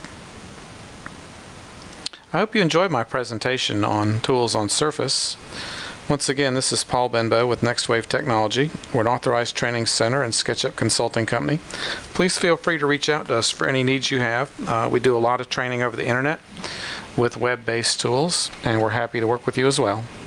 I hope you enjoyed my presentation on tools on Surface. Once again, this is Paul Benbow with Next Wave Technology. We're an authorized training center and SketchUp consulting company. Please feel free to reach out to us for any needs you have. Uh, we do a lot of training over the internet with web-based tools, and we're happy to work with you as well.